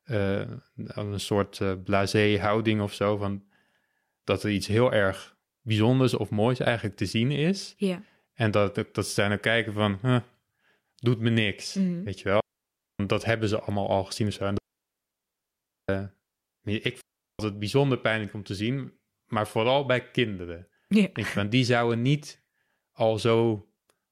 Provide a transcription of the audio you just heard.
eh, een soort uh, blasé houding of zo, van dat er iets heel erg bijzonders of moois eigenlijk te zien is. Ja. En dat, dat ze daar kijken van, doet me niks. Mhm. Weet je wel? van, dat hebben ze allemaal al gezien zo. En eh, ik altijd bijzonder pijnlijk om te zien, maar vooral bij kinderen. Ja. die zouden niet al zo